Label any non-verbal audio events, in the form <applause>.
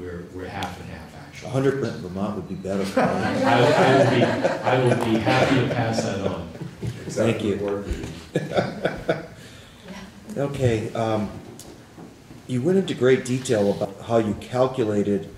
we're we're half and hundred percent Vermont would be better. <laughs> I, I will be, I will be happy to pass that on. Thank you. <laughs> Okay, um, you went into great detail about how you calculated